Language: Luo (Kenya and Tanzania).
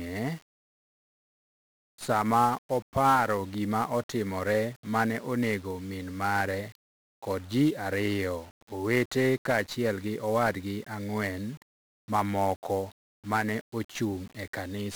sama oparo gima otimore mane onego min mare kod ji ariyo owete kaachiel gi owadgi ang’wen mamoko ma ne ochung’ e kanisa.